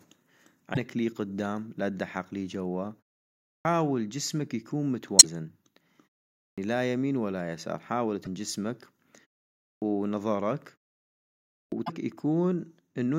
، عينك لي قدام لا ادحق لي جوا ، وحاول جسمك يكون متوازن لا يمين ولا يسار ، حاول جسمك ، ونظرك وتفكيرك يكون انو